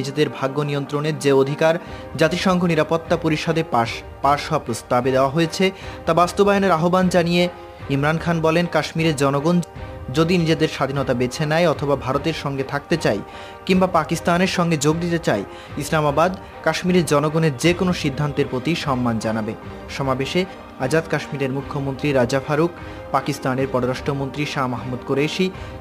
নিজেদের ভাগ্য নিয়ন্ত্রণের যে অধিকার জাতিসংঘ নিরাপত্তা পরিষদে পাশ পাশ হওয়া প্রস্তাবে দেওয়া হয়েছে তা বাস্তবায়নের আহ্বান জানিয়ে ইমরান খান বলেন কাশ্মীরের জনগণ যদি নিজেদের স্বাধীনতা বেছে নেয় অথবা ভারতের সঙ্গে থাকতে চাই কিংবা পাকিস্তানের সঙ্গে যোগ দিতে চাই ইসলামাবাদ কাশ্মীরের জনগণের যে কোনো সিদ্ধান্তের প্রতি সম্মান জানাবে সমাবেশে আজাদ কাশ্মীরের মুখ্যমন্ত্রী রাজা ফারুক পাকিস্তানের পররাষ্ট্রমন্ত্রী শাহ মাহমুদ কুরেশি